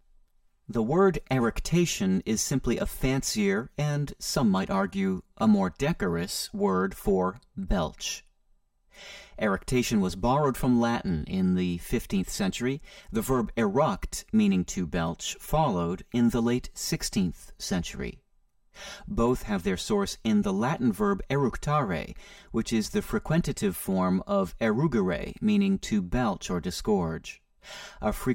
The word eructation is simply a fancier and, some might argue, a more decorous word for belch. Eructation was borrowed from Latin in the 15th century. The verb eruct, meaning to belch, followed in the late 16th century. Both have their source in the Latin verb eructare, which is the frequentative form of erugere, meaning to belch or disgorge. A